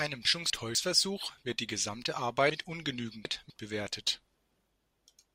einem Täuschungsversuch wird die gesamte Arbeit mit ungenügend bewertet.